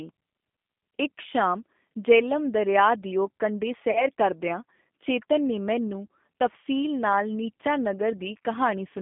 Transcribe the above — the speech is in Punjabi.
ਇਕ ਸ਼ਾਮ ਜਿਹਲਮ ਦਰਿਆ ਦਿਓ ਕੰਢੇ ਸੈਰ ਕਰਦੀਆਂ ਚੇਤਨ ਨੇ ਮੈਨੂੰ ਤਫਸੀਲ ਨਾਲ ਨੀਚਾ ਨਗਰ ਦੀ ਕਿਹਾਣੀ